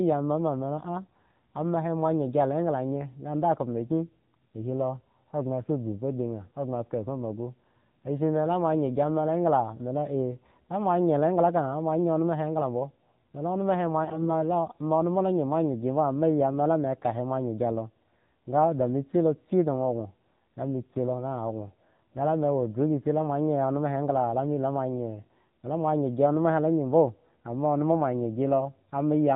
sha ama he aengla mo ye ga alo engla yen ada kpo key ahagbre a asko essonba a zshgi mi mo ye gi alo engla mi lo mi a ma mo ten gi engla bmo ami yi ma he lo ma yen gi englaaka yang elma lo mo yen gu engla bmo ami yi ma he lo ma ala ka he mo yen gi alo ga dami si fye da nwo ghon si ga ang ghon angh vye gishi mo yen gi elme engla ama iyi mma he mo yen a bla si so lo mi ble aku bla so as ga a whi easi lo mu bla ku si an anui si